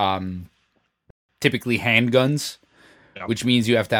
um, typically handguns, which means you have to